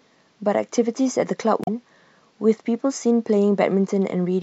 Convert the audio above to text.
but activities at the club on with people seen playing badminton and